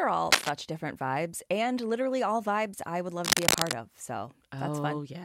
are all such different vibes, and literally all vibes I would love to be a part of, so that's oh, fun.